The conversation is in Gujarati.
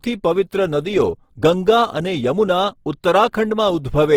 પવિત્ર નદીઓ, ગંગા અને યમુના, ઉત્તરાખંડમાં ઉદ્દભવે